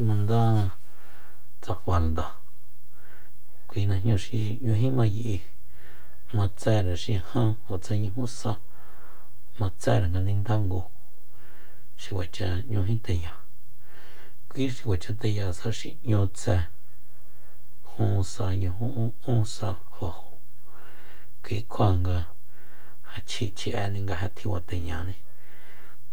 manda falda kui najñu xi 'ñújima yi'i matsére xi jan utsa ñuju sa matsere nga ninda ngu xi kuacha 'ñúji teya kuíxi kuacha teyasa xi 'ñu tse jun sa nuju ún sa fajo kui kjua nga ja chji chji'eni nga ja tjibateñani